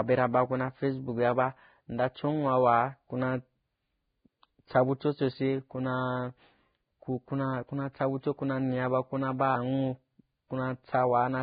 be ra ba ku ra faceboo yaba mnda chun nwua wei kuna tsa butso sose kuna ku kuna kuna tsa butso kuna niaba kuna baa nghu kuna tsa waana